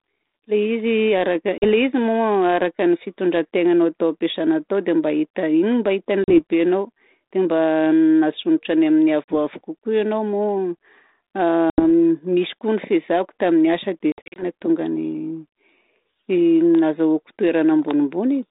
Ilay izy araka ilay izy moa araka ny fitondra-tenianao tao ampesana tao dia mba hita igny mba hitan'ny lehibianao dia mba nasondrotrany amin'ny avoavo kokoa ianao. Moa misy koa ny fiezahako tamin'ny asa dia izay nahatonga ny nazahoako toerana ambonimbony e!